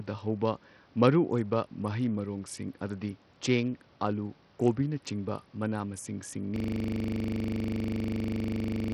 ꯍꯧꯕ ꯃꯔꯨꯑꯣꯏꯕ ꯃꯍꯩ ꯃꯔꯣꯡꯁꯤꯡ ꯑꯗꯨꯗꯤ ꯆꯦꯡ ꯑꯜꯂꯨ ꯀꯣꯕꯤꯅꯆꯤꯡꯕ ꯃꯅꯥ ꯃꯁꯤꯡꯁꯤꯡꯅꯤ